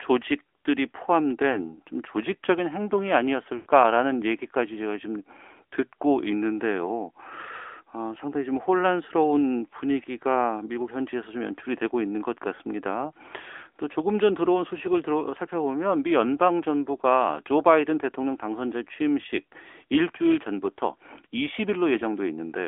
조직 들이 포함된 좀 조직적인 행동이 아니었을까라는 얘기까지 제가 지금 듣고 있는데요. 어, 상당히 좀 혼란스러운 분위기가 미국 현지에서 좀 연출이 되고 있는 것 같습니다. 또 조금 전 들어온 소식을 들어 살펴보면 미 연방 정부가 조 바이든 대통령 당선자 취임식 일주일 전부터 20일로 예정돼 있는데요.